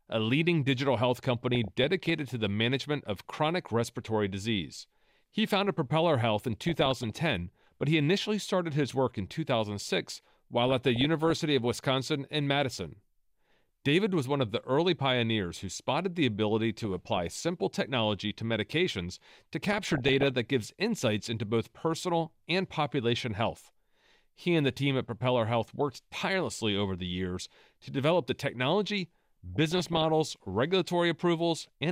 a leading digital health company dedicated to the management of chronic respiratory disease. He founded Propeller Health in 2010, but he initially started his work in 2006 while at the University of Wisconsin in Madison. David was one of the early pioneers who spotted the ability to apply simple technology to medications to capture data that gives insights into both personal and population health. He and the team at Propeller Health worked tirelessly over the years to develop the technology, business models, regulatory approvals, and